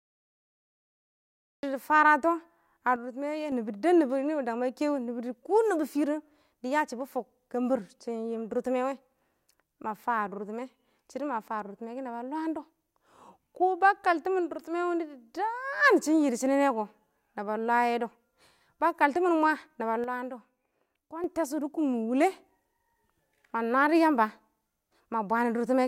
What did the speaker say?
Yamba shɪdɔ a dʊrtɪmɛ yɛ nɪbɔ deb nɪbɔ naan wɪ dang ma kɛ wɪ, yɛ nɪbɔ kʊ nɪbɔ firim dɪ ya shɪbbɪ fʊk kəmbir, shɪnɪn yɪɪm dʊrtɪmɛ wɛ ma fan a dʊr tɪmɛ, shɪdɔ ma fa a dʊrtɪmɛ kɛ naba lwaan dɔ. kɔn ba kaltɪmɪn shɪnɪn dʊrtɪmɛ, wɪ nɪ dɪ daan shɪn yɪ dɪ shɪnɪ nɛ kɔ, naba lwaa yɛ dɔ, ba kaltɪmɪn mwa, naba lwaan dɔ, kɔn ɪng tɛshɔ dɪ kung mɪn wulə nama nwaa dɔ Yamba ma bwaan dʊrtɪmɛ